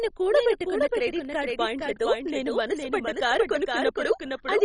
నేను కూడబెట్టుకున్న credit card పాయింట్లతో నేను మనసుపడ్డ కారు కొనుక్కున్నప్పుడు,